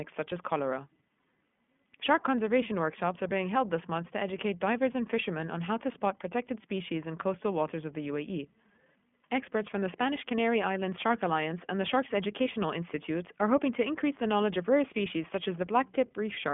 such as cholera. Shark conservation workshops are being held this month to educate divers and fishermen on how to spot protected species in coastal waters of the UAE, Experts from the Spanish Canary Islands Shark Alliance and the Sharks Educational Institute are hoping to increase the knowledge of rare species such as the blacktip reef shark